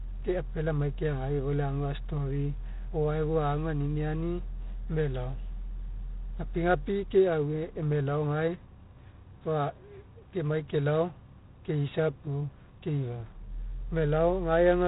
ke apealai amai keagai efua lai agu a'story o'oae fou aniniani mo elao gapigapi ke aue amai alao gae ke ai kelao keisa puo keifa, alao gae aga